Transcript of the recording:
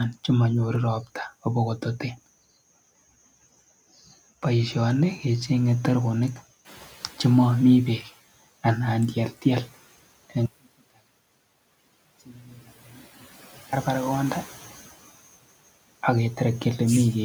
chemonyoru robta abokototen, boishoni icheng'e teronik chemomii beek anan tieltiel en kutit akee, sinyokerongyi beek akityo kebarbar konda ak keterekyi elemii